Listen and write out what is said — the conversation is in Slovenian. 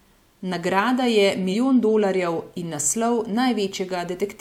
Nagrada je milijon dolarjev in naslov največjega detektiva.